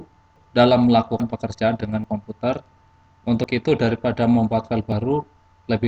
dalam melakukan pekerjaan dengan komputer. Untuk itu daripada membuat file baru, lebih